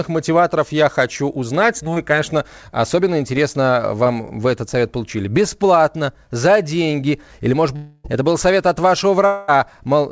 мотиваторов я хочу узнать. Ну и, конечно, особенно интересно, вам в этот совет получили бесплатно, за деньги. Или, может это был совет от вашего врага. Мол,